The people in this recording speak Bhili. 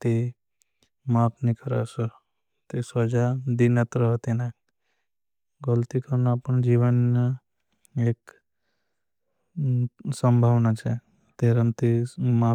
ती माफ। नी करे सोजा दीन तरहती नाग गलती करना अपना। जीवन एक संभावना चे तेरम ती माफ